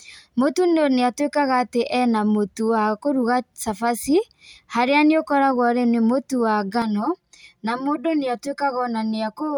mũtu nĩatuĩkaga atĩ ena mũtu wa kũruga cabaci harĩa nĩũkoragwo-rĩ nĩ mũtu wa ngano, na mũndũ nĩatuĩkaga ona nĩekũũgũra